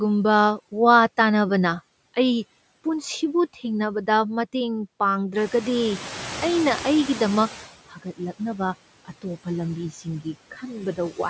ꯀꯔꯤꯒꯨꯝꯕ ꯋꯥ ꯇꯥꯅꯕꯅ ꯑꯩ ꯄꯨꯟꯁꯤꯕꯨ ꯊꯦꯡꯅꯕꯗ ꯃꯇꯦꯡ ꯄꯥꯡꯗ꯭ꯔꯒꯗꯤ ꯑꯩꯅ ꯑꯩꯒꯤꯗꯃꯛ ꯐꯒꯠꯂꯛꯅꯕ ꯑꯇꯣꯞꯄ ꯂꯝꯕꯤꯁꯤꯡꯒꯤ ꯈꯟꯕꯗ ꯋꯥꯏ꯫